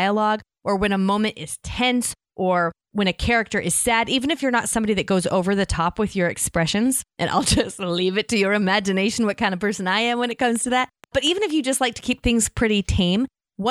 dialogue or when a moment is tense or when a character is sad, even if you're not somebody that goes over the top with your expressions. And I'll just leave it to your imagination what kind of person I am when it comes to that. But even if you just like to keep things pretty tame, one